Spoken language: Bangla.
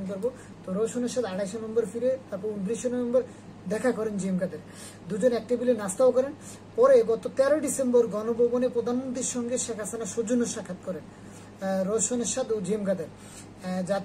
করব তো রোশনের সাথে আড়াইশে নভেম্বর ফিরে তারপর উনত্রিশে নভেম্বর দেখা করেন জিএম কাদের দুজন এক টেবিলে নাস্তাও করেন পরে গত তেরোই ডিসেম্বর গণভবনে প্রধানমন্ত্রীর সঙ্গে শেখ হাসিনা সৌজন্য সাক্ষাৎ করেন রোশনের সাথে ও জিএম কাদের জাতীয়